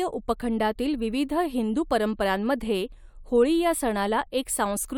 उपखंडातील विविध हिंदू परंपरांमध्ये होळी या सणाला एक सांस्कृतिक